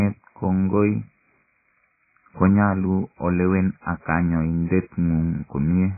kongoi, konyalu olewen ak kanyoindetngung komie